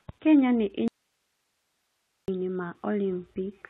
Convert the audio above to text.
Kenya nĩ mathako-inĩ ma Olimpiki.